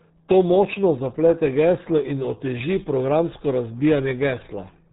To močno zaplete geslo in oteži programsko razbijanje gesla.